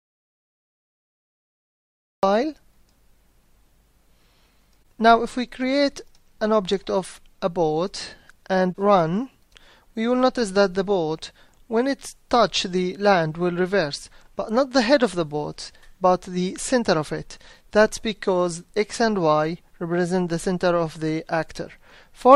compile now if we create an object of a boat and run we will notice that the boat when it touch the land will reverse but not the head of the boat but the center of it that's because x and y represent the center of the actor. For